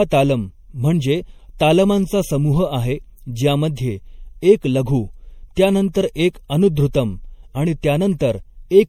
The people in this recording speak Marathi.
तालम म्हणजे तालमांचा समूह आहे, ज्यामध्ये एक लघु, त्यानंतर एक अनुधृतम आणि त्यानंतर एक